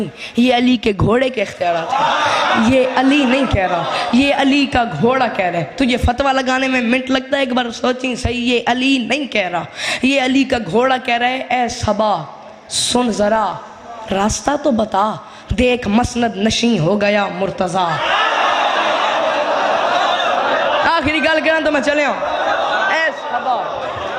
یہ علی کے گھوڑے کے اختیارات ہیں یہ علی نہیں کہہ رہا یہ علی کا گھوڑا کہہ رہا ہے تجھے فتوہ لگانے میں منٹ لگتا ہے ایک بار سوچیں صحیح یہ علی نہیں کہہ رہا یہ علی کا گھوڑا کہہ رہا ہے اے صبا سن ذرا راستہ تو بتا دیکھ مسند نشیں ہو گیا مرتضی آخری گال کرنا تو میں چلے ہوں اے صبا